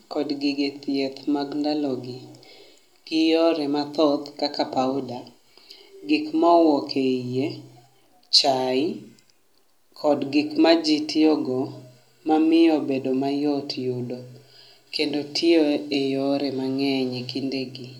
kod gige thieth mag ndalo gi gi yore mathoth kaka powder gikma owuok e iye, chai kod gikma jii tiyo go mamiyo bedo mayot e yudo kendo tiyo e yore mangeny e kindegi